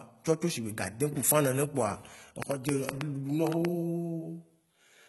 tsɔtso sigbe ga adĩ ku afã mawo kpoa, exɔ dze ebli ɖuɖu nawo